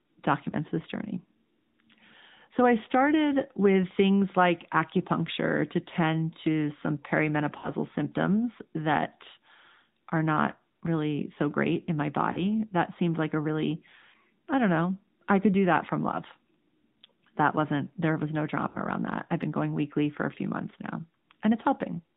documents this journey. So I started with things like acupuncture to tend to some perimenopausal symptoms that are not really so great in my body. That seemed like a really, I don't know, I could do that from love. That wasn't, there was no drama around that. I've been going weekly for a few months now, and it's helping.